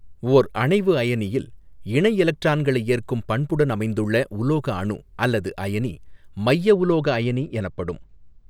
ஓா் அணைவு அயனியில் இணை எலக்ட்ரான்களை ஏற்கும் பண்புடன் அமைந்துள்ள உலோக அணு அல்லது அயனி மைய உலோக அயனி எனப்படும்.